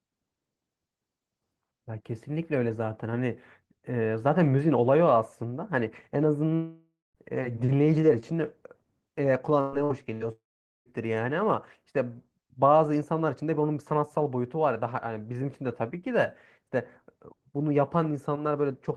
Ya kesinlikle öyle zaten. Hani e, zaten müziğin olayı o aslında. Hani en azından e, dinleyiciler için e, kulağına ne hoş geliyorsa müziktir yani ama işte bazı insanlar için de bunun bir sanatsal boyutu var. ya, Daha yani bizim için de tabii ki de işte bunu yapan insanlar böyle çok